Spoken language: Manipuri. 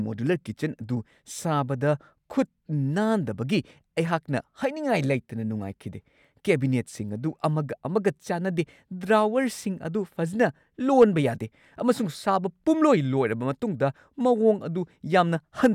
ꯃꯣꯗꯨꯂꯔ ꯀꯤꯆꯟ ꯑꯗꯨ ꯁꯥꯕꯗ ꯈꯨꯠ ꯅꯥꯟꯗꯕꯒꯤ ꯑꯩꯍꯥꯛꯅ ꯍꯥꯏꯅꯤꯡꯉꯥꯏ ꯂꯩꯇꯅ ꯅꯨꯡꯉꯥꯢꯈꯤꯗꯦ ꯫ ꯀꯦꯕꯤꯅꯦꯠꯁꯤꯡ ꯑꯗꯨ ꯑꯃꯒ ꯑꯃꯒ ꯆꯥꯟꯅꯗꯦ, ꯗ꯭ꯔꯥꯋꯔꯁꯤꯡ ꯑꯗꯨ ꯐꯖꯅ ꯂꯣꯟꯕ ꯌꯥꯗꯦ, ꯑꯃꯁꯨꯡ ꯁꯥꯕ ꯄꯨꯝꯂꯣꯏ ꯂꯣꯏꯔꯕ ꯃꯇꯨꯡꯗ ꯃꯋꯣꯡ ꯑꯗꯨ ꯌꯥꯝꯅ